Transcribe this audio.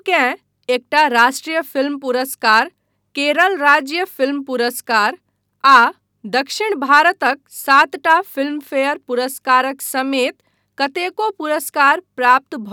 एकटा राष्ट्रीय फिल्म पुरस्कार, केरल राज्य फिल्म पुरस्कार आ दक्षिण भारतक सातटा फिल्मफेयर पुरस्कारक समेत कतेको पुरस्कार प्राप्त